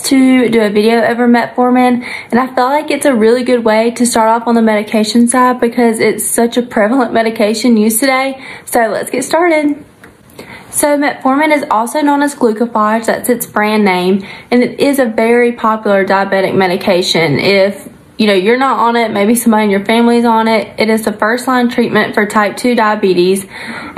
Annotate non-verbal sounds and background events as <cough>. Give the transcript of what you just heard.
to do a video over metformin and I felt like it's a really good way to start off on the medication side because it's such a <laughs> prevalent medication used today. So let's get started. So metformin is also known as glucophage, that's its brand name, and it is a very popular diabetic medication. If you know you're not on it, maybe somebody in your family's on it, it is the first line treatment for type 2 diabetes